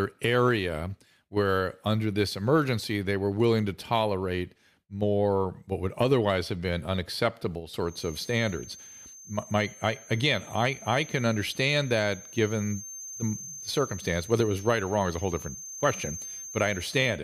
area where under this emergency they were willing to tolerate more what would otherwise have been unacceptable sorts of standards. My, I again, I I can understand that given the, the circumstance, whether it was right or wrong is a whole different question, but I understand